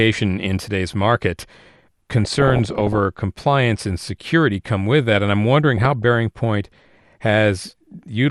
communication in today's market, concerns over compliance and security come with that. And I'm wondering how BearingPoint has